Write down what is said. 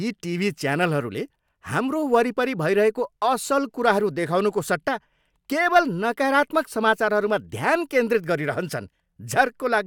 यी टिभी च्यानलहरूले हाम्रो वरिपरि भइरहेको असल कुराहरू देखाउनुको सट्टा केवल नकारात्मक समाचारहरूमा ध्यान केन्द्रित गरिरहन्छन्। झर्कोलाग्दो!